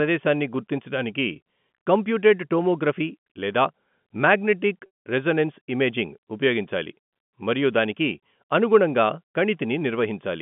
ప్రదేశాన్ని గుర్తించడానికి computed tomography లేదా మాగ్నెటిక్ రెసొనెన్స్ ఇమేజింగ్ ఉపయోగించాలి మరియు దానికి అనుగుణంగా కణితిని నిర్వహించాలి.